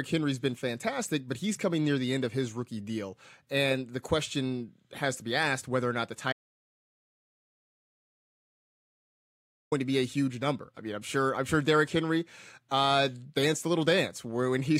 Henry's been fantastic, but he's coming near the end of his rookie deal, and the question has to be asked whether or not the Titans going to be a huge number. I mean, I'm sure I'm sure Derrick Henry uh, danced a little dance when he